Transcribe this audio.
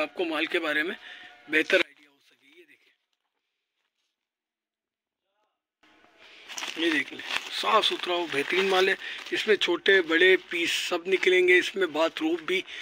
आपको माल के बारे में बेहतर आइडिया हो सके ये देखें ये देख लें साफ़ सुथरा हो बेहतरीन माल है इसमें छोटे बड़े पीस सब निकलेंगे इसमें बाथरूम भी